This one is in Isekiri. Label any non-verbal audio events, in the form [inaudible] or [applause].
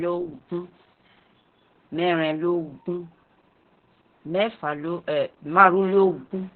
meeta-le-ogun [noise] meeren [noise] -le-ogun [hesitation] [noise] maa ru-le-ogun,